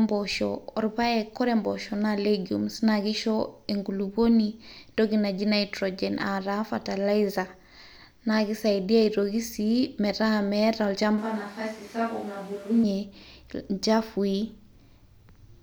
oomposho orpayek kore empoosho naa legumes naa kisho enkulupuoni entoki naji nitrogen aataa fertilizer naa kisaidia aitoki sii metaa meeta olchamba nafasi sapuk nabulunyie inchafui